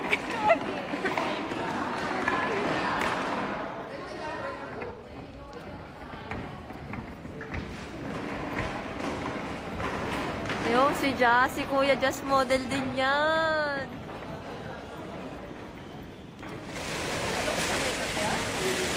Yung si Jazz, si Kuya Jazz model din yan.